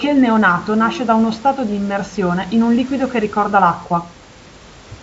il neonato nasce da uno stato di immersione in un liquido che ricorda l'acqua.